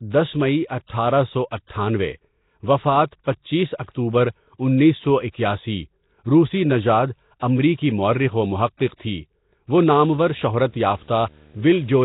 دس مئی اٹھارہ سو اٹھانوے وفات پنچیس اکتوبر انیس سو اکیاسی روسی نژاد امریکی مؤرخ و محقق تھی وہ نامور شہرت یافتہ ول